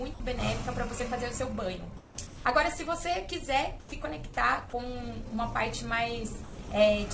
benéfica para você fazer o seu banho. Agora, se você quiser se conectar com uma parte mais é, de